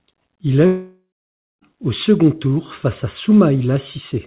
Il avait au second tour face à Soumaïla Cissé.